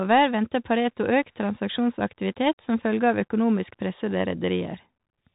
Fremover venter Pareto økt transaksjonsaktivitet som følge av økonomisk pressede rederier.